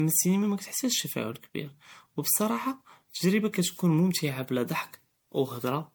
אמה א-סינימה מקתחסשה תפעול כביר, ובסרחא אלתג'ריבה تکון מומתעה בלא דחכ וחדרה